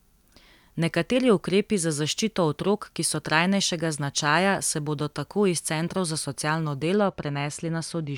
Nekateri ukrepi za zaščito otrok, ki so trajnejšega značaja, se bodo tako iz centrov za socialno delo prenesli na